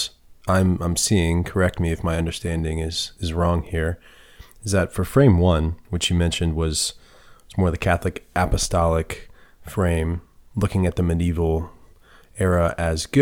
I'm I'm seeing. Correct me if my understanding is is wrong here. Is that for frame one, which you mentioned was, was more the Catholic apostolic frame, looking at the medieval era as